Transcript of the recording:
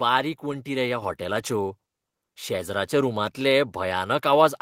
बारीक वण्टी रे ह्या होटॅलाच्यो. शेजराच्या रुमांतले भयानक आवाज